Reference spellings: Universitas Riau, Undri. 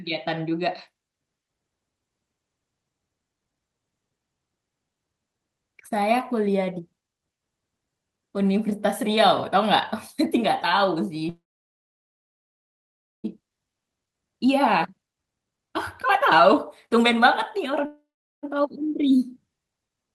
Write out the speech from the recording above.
kegiatan juga. Saya kuliah di Universitas Riau, tau nggak? Berarti nggak tahu sih. Iya, Kakak tahu. Tumben banget nih orang tahu Undri.